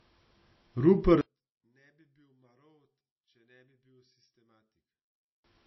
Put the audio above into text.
Rupert ne bi bil Marovt, če ne bil bil sistematik.